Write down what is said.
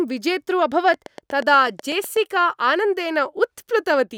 विजेतृ अभवत् तदा जेस्सिका आनन्देन उत्प्लुतवती।